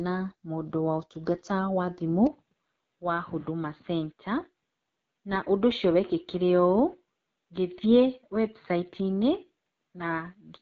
na mũndũ wa ũtungata wa thimũ wa huduma Center, na ũndũ ũcio wekĩkire ũ, ngĩthiĩ webucaiti -inĩ